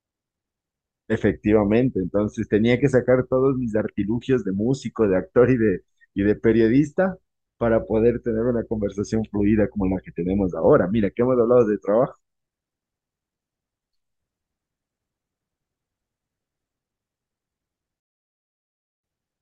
Efectivamente, entonces tenía que sacar todos mis artilugios de músico, de actor y de, y de periodista para poder tener una conversación fluida como la que tenemos ahora. Mira, que hemos hablado de trabajo.